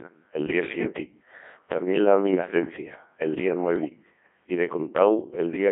el día sieti, tamién la mi nacencia, el día nuevi i, de contau, el día